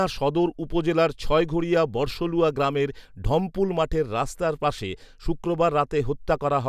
সদর উপজেলার ছয়ঘরিয়া বড়সলুয়া গ্রামের ঢমপুল মাঠের রাস্তার পাশে শুক্রবার রাতে হত্যা করা